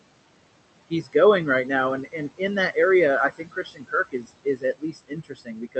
he's going right now and and in that area i think christian kirk is is at least interesting because